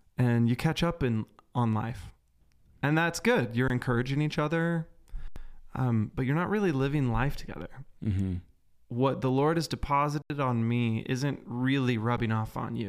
and you catch up in on life. And that's good. You're encouraging each other, um, but you're not really living life together. Mm-hmm what the Lord has deposited on me isn't really rubbing off on you